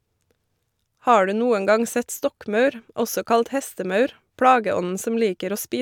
Har du noen gang sett stokkmaur , også kalt hestemaur, plageånden som liker å